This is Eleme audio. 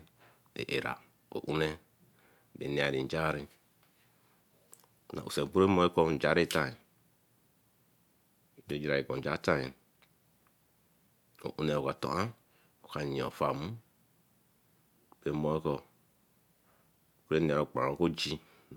Eēra, oonee bey nearu nja. Nsekpuru wen ko nja rah tanru bajirari okatuan oka yia ofar moō berako oka